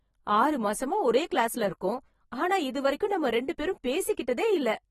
ஆறு மாசமா ஒரே கிளாஸ்ல இருக்கோம் ஆனா இதுவரைக்கும் நம்ம ரெண்டு பேரும் பேசிக்கிட்டதேயில்ல